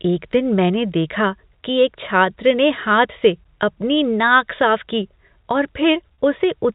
एक दिन मैंने देखा कि एक छात्र ने हाथ से अपनी नाक साफ की और फिर उसे